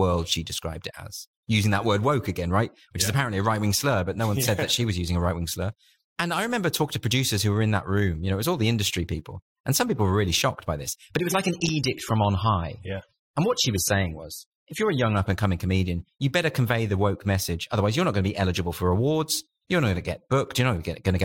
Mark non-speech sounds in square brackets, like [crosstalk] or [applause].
world she described it as. Using that word woke again, right? Which yeah. is apparently a right wing slur, but no one said yeah. [laughs] that she was using a right wing slur. And I remember talking to producers who were in that room. You know, it was all the industry people. And some people were really shocked by this, but it was like an edict from on high. Yeah. And what she was saying was if you're a young up and coming comedian, you better convey the woke message. Otherwise, you're not going to be eligible for awards. You're not going to get booked. You're not going to get